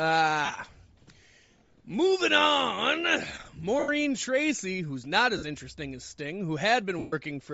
Uh, moving on. Maureen Tracy, who's not as interesting as Sting, who had been working for